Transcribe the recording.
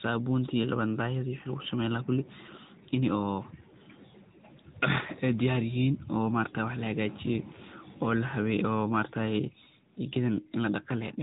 sabunti iyo lawaldhayadhi wixi samenlaxay kulii inu oo diyar yixin o maaraktaye wax laxagajiyee, o laxaweyee o maaraktaye in ini ladaqaye lee